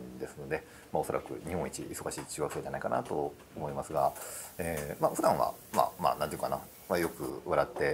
ですので、まあ、おそらく日本一忙しい中学生じゃないかなと思いますが、えーまあ普段はまあまあなんていうかなまあ、よく笑って